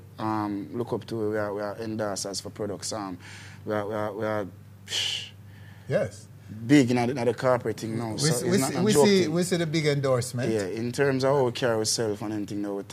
um, look up to we are, we are endorsers for products. Um, we are, we are, we are yes big in you know, the, corporate thing now. We, so we, not, not we see, we see the big endorsement. Yeah, in terms of how we carry ourselves and anything that we